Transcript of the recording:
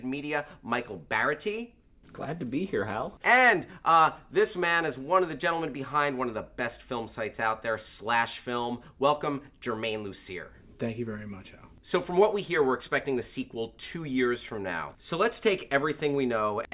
Media, Michael Barryte. Glad to be here, Hal. And uh, this man is one of the gentlemen behind one of the best film sites out there, Slash Film. Welcome, Germain Lussier. Thank you very much, Hal. So, from what we hear, we're expecting the sequel two years from now. So, let's take everything we know